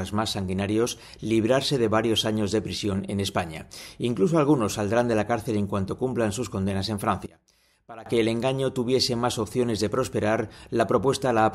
más sanguinarios librarse de varios años de prisión en España. Incluso algunos saldrán de la cárcel en cuanto cumplan sus condenas en Francia. Para que el engaño tuviese más opciones de prosperar, la propuesta la ha